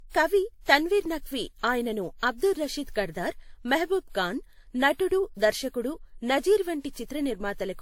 కవి తన్వీర్ నఖ్వీ ఆయనను అబ్దుర్ రషీద్ కర్దార్, మెహబూబ్ ఖాన్, నటుడు దర్శకుడు నజీర్ వంటి చిత్ర నిర్మాతలకు